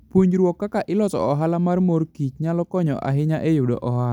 Puonjruok kaka iloso ohala mar mor kich nyalo konyo ahinya e yudo ohala.